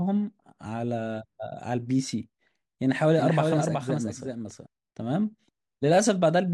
بلعبهم على على البي سي يعني حوالي اربع خمس اجزاء مثلا تمام للاسف بعدها البي